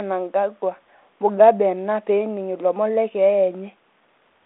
Mnangangwa Mugabe enaa pening ilomon lekeeya enye